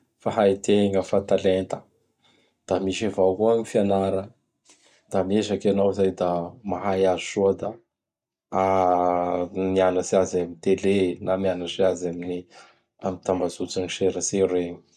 fa haitegna fa talenta. Da misy avo koa gny fianara. Laha miezaky anao zay da mahay azy soa da mianatsy azy am tele na mianatsy azy am gn tambazotra gn tserasera io.